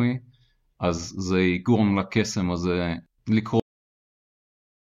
אז זה יגרום לקסם הזה לקרות. שבגלל